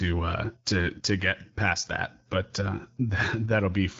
to uh, to to get past that. But uh, th- that'll be